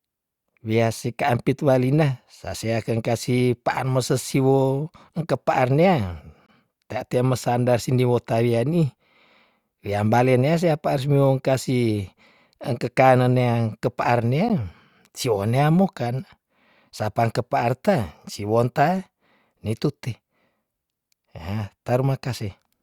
Wia sika ampit walina sasea kang kasi pa an meses siwou engke pa an nea tea te mesandar sini wo tawiani we amba linea si apa ar simiong kasi engke ka nen neang ke paar niang sio nea mokan sapang ke paar ta siwon ta nituti hah tarmakase.